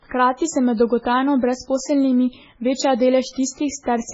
Hkrati se med dolgotrajno brezposelnimi veča delež tistih s